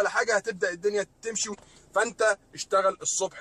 ولا حاجه هتبدا الدنيا تمشي فانت اشتغل الصبح